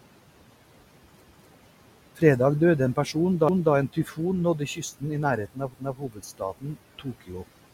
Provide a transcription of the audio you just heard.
Fredag døde en person da en tyfon nådde kysten i nærheten av hovedstaden Tokyo.